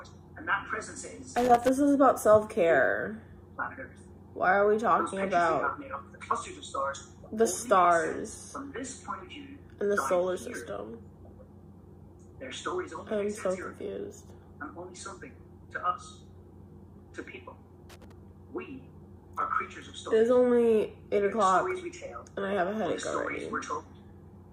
and that presence is. I thought this was about self care. Why are we talking about the clusters of stars? The stars. From this point of view, and the solar system. Their stories only I'm so confused. I'm only something to us, to people. We are creatures of It is only 8 o'clock, and I have a headache already.